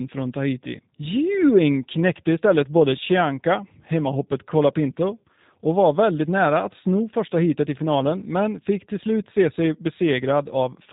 från Tahiti. Ewing knäckte istället både Chianka, hemmahoppet Colapinto, och var väldigt nära att sno första heatet i finalen, men fick till slut se sig besegrad av